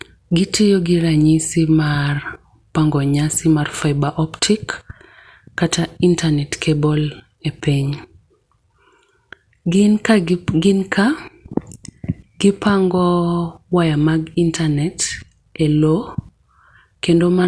gi tiyo gi ranyisi mar oangi nyasi mar fibre optic kata internet cable e piny. Gin ka gi pango waya mag internet e loo kendo